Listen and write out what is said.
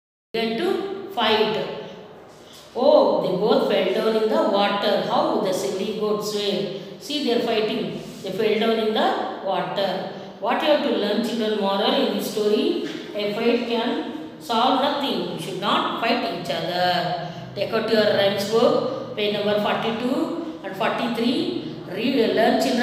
began to fight. Oh, they both fell down in the water. How the silly goats were. See, they are fighting. They fell down in the water. What you have to learn children moral in this story? A fight can solve nothing. You should not fight each other. Take out your rhymes book, page number 42 and 43. Read, learn